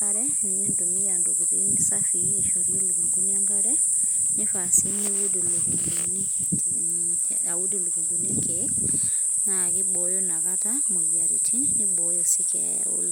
enkare nintumia intokitin safii aishorie ilukunguni enkare nifaa si niud ilukunguni ilkeek na kiboyo nakata imoyiaritin niboyo si keeya